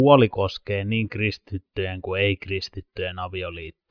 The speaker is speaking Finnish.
huoli koskee niin kristittyjen kuin ei-kristittyjen avioliittoja,